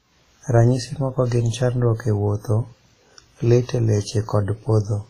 Ranyisi moko gin chandruok e wuotho, lit e leche kod podho